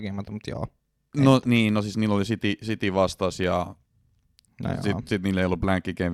näkymät, mutta joo. No Ei. niin, no siis niillä oli City, City vastas ja no sitten sit niillä ei ollut Blanky Game